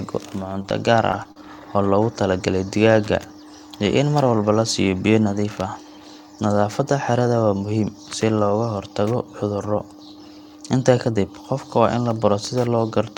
ama cunto gaar ah oo loogu talagalay digaagga, iyo in mar walba la siiyo biyo nadiif ah. Nadaafadda xerada waa muhiim si looga hortago cudurro. Intaa kadib, qofka waa in la baro sida loo garto